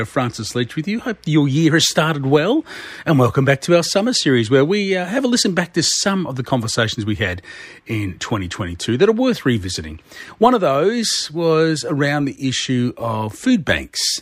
Francis Leach with you. Hope your year has started well. And welcome back to our summer series where we uh, have a listen back to some of the conversations we had in 2022 that are worth revisiting. One of those was around the issue of food banks